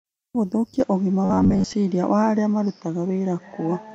no gũthũkie ũgima wa meciria wa arĩa marutaga wĩra kou.